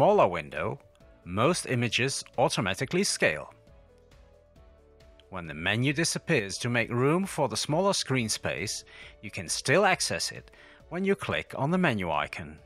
smaller window, most images automatically scale. When the menu disappears to make room for the smaller screen space, you can still access it when you click on the menu icon.